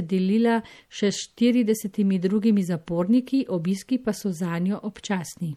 delila s še štiridesetimi drugimi zaporniki, obiski pa so zanjo občasni.